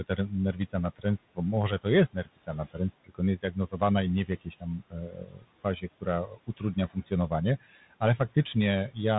ter, nerwica natręctwo, może to jest nerwica natręctw, tylko nie jest diagnozowana i nie w jakiejś tam e, fazie, która utrudnia funkcjonowanie, ale faktycznie ja